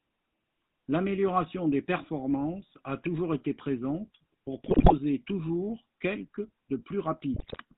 L'amélioration des performances a toujours été présente, pour proposer toujours quelques de plus rapides